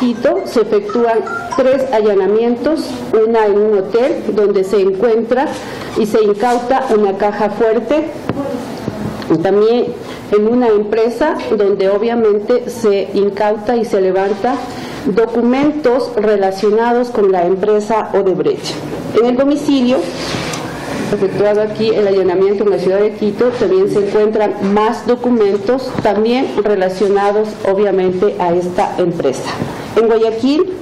Quito se efectúan tres allanamientos, una en un hotel donde se encuentra y se incauta una caja fuerte, y también en una empresa donde obviamente se incauta y se levanta documentos relacionados con la empresa Odebrecht. En el domicilio efectuado aquí el allanamiento en la ciudad de Quito, también se encuentran más documentos también relacionados obviamente a esta empresa. En Guayaquil